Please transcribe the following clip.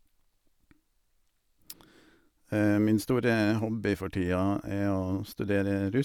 Min store hobby for tida er å studere